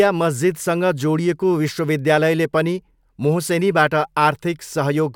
मस्जिदसँग जोडिएको विश्वविद्यालयले पनि मोहसेनीबाट आर्थिक सहयोग